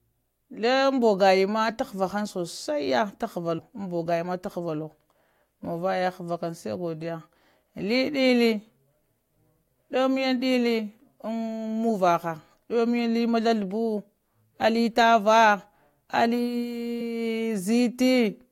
langn bogayan ma tahavahan sosaiya tahavahlo an bogayiŋ tahaiəht muvayaya. havakəm sai godiya li ɗili ɗammyiŋ dili an muvaha alli mazlazləbu alli tavah alli ziti